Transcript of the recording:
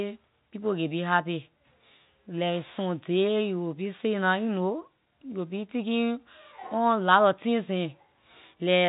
people can be happy. Like some day you will sitting down ehn you know, you will be thinking on lot of things dem. Like